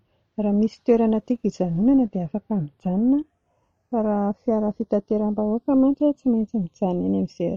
raha misy toerana tiako hijanonana dia afaka mijanona aho fa raha fiara fitateram-bahoaka mantsy a tsy maintsy mijanona eny amin'izay